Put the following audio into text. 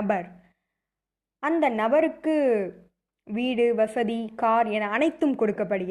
நபர் அந்த நபருக்கு வீடு வசதி கார் என அனைத்தும் கொடுக்கப்படுகிறது